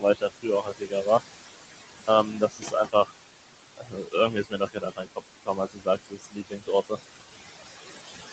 weil ich da früher häufiger war. Ähm, das ist einfach. äh, Irgendwie ist mir das gerade einfach in den Kopf gekommen, als du sagst, das ist Lieblingsorte.